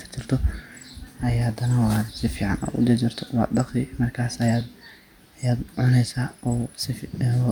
jarjarto ayad hadana ad si fican ujarjarto wad dhaqi markas ayad cuneysa oo sifican